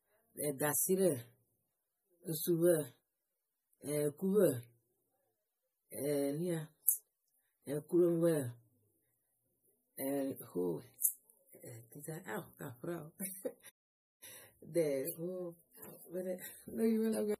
ǝ dasɩrǝ osupǝ ɛɛ kupǝ ɛɛ nuya ɛkuroŋbǝ, ɛɛ ohoo ɛɛ tusa ao kafɨra o, ohoo ŋ́ no yuu wɨwe la kpɛɛ